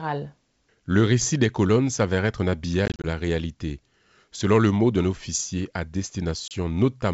général. Le récit des colonnes s'avère être un habillage de la réalité, selon le mot d'un officier à destination notamment